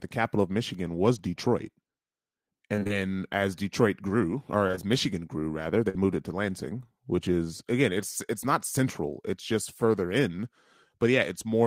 the capital of Michigan was Detroit. And then as Detroit grew, or as Michigan grew rather, they moved it to Lansing, which is again, it's it's not central. It's just further in. But yeah, it's more